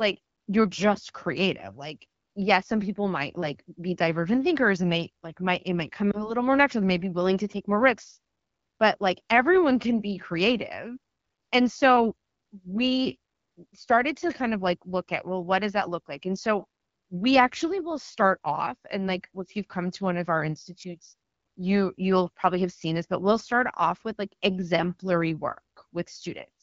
like you're just creative. Like yes, some people might like be divergent thinkers and they like might it might come little more natural, they may be willing to take more risks. But like everyone can be creative. And so we started to kind of like look at, well, what does that look like? And so we actually will start off and like if you've come to one of our institutes, you you'll probably have seen this, but we'll start off with like exemplary work with students.